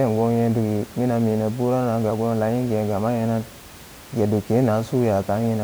ko nyedukwe minan me neburanana go layin gegama nyenan gedukke nasunya yenanga